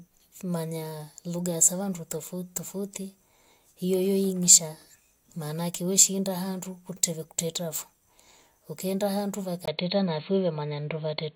fumanya lugha sanda tofouti tofouti iyo iyo inisha maana ake weshinda handu kutve kuteta foo. ukaenda handu vakateta nafiu vamanyandu teta.